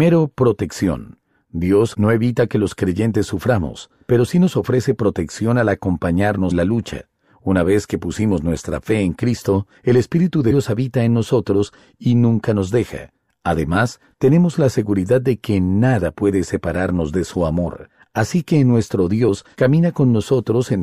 Primero, protección. Dios no evita que los creyentes suframos, pero sí nos ofrece protección al acompañarnos en la lucha. Una vez que pusimos nuestra fe en Cristo, el Espíritu de Dios habita en nosotros y nunca nos deja. Además, tenemos la seguridad de que nada puede separarnos de su amor. Así que nuestro Dios camina con nosotros en